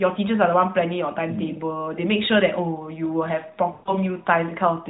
your teachers are the one planning your timetable they make sure that oh you will have proper meal time that kind of thing